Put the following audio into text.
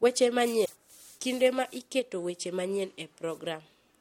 Weche Manyien: Kinde ma iketo weche manyien e program.